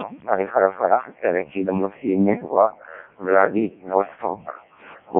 arĩ barabara erekeire mũciĩ-inĩ wa Vladivostok